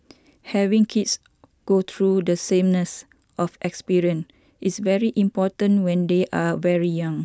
having kids go through the sameness of experience is very important when they are very young